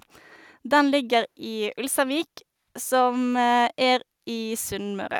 Den ligger i Ulsteinvik, som er i Sunnmøre.